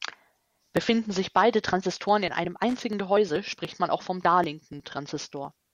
Befinden sich beide Transistoren in einem einzigen Gehäuse, spricht man auch vom Darlington-Transistor.